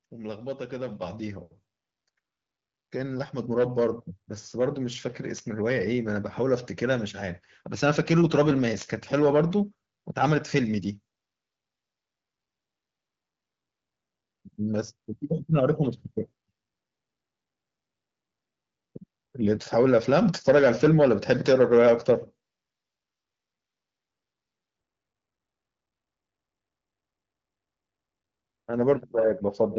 وملخبطه كده في بعضيها كان لاحمد مراد برضه بس برضه مش فاكر اسم الروايه ايه ما انا بحاول افتكرها مش عارف بس انا فاكر له تراب الماس كانت حلوه برضه واتعملت فيلم دي بس انا قريتها مش فاكر اللي بتتحول لافلام بتتفرج على الفيلم ولا بتحب تقرا الروايه اكتر انا برضو زيك بفضل